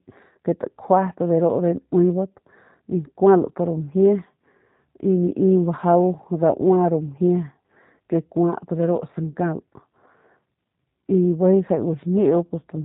ke takjuat de ru ndujuy nauebat y nakualp ru mjie y nai daua ru mjie ke kuap de ru sankal y bijiy jay guaxñiu